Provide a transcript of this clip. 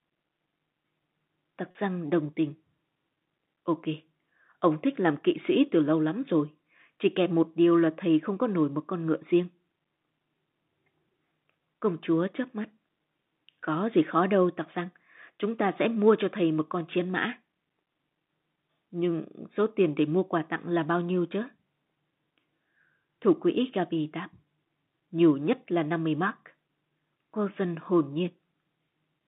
Tặc răng đồng tình. Ok, ông thích làm kỵ sĩ từ lâu lắm rồi. Chỉ kèm một điều là thầy không có nổi một con ngựa riêng. Công chúa chớp mắt. Có gì khó đâu tặc răng. Chúng ta sẽ mua cho thầy một con chiến mã. Nhưng số tiền để mua quà tặng là bao nhiêu chứ? Thủ quỹ Gabi đáp. Nhiều nhất là 50 mark. Coulson hồn nhiên.